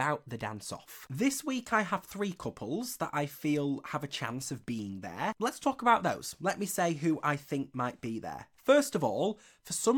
about the dance off. This week I have three couples that I feel have a chance of being there. Let's talk about those. Let me say who I think might be there. First of all, for some